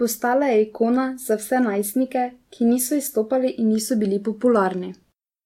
Postala je ikona za vse najstnike, ki niso izstopali in niso bili popularni.